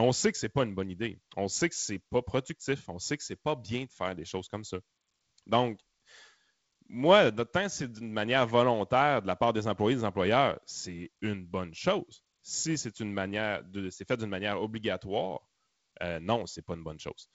on sait que c'est pas une bonne idée. On sait que c'est pas productif. On sait que c'est pas bien de faire des choses comme ça. Donc, moi, que c'est d'une manière volontaire de la part des employés et des employeurs, c'est une bonne chose si c'est une manière de, c'est fait d'une manière obligatoire, non, euh, non, c'est pas une bonne chose.